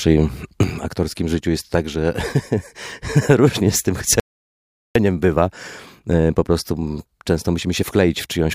naszym aktorskim życiu jest tak, że różnie z tym chceniem bywa. E, po prostu często musimy się wkleić w czyjąś koncepcję,